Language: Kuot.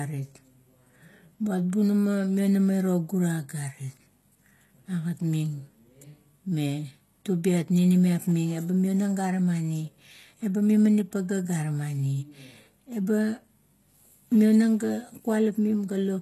agarit, buat bunama, meo nama iro gura agarit, agat ming me tubiat ninimiap ming, eba mionang gane mani, ba mimaning pagea gare mani, eba mionang ga kulapmim ga lop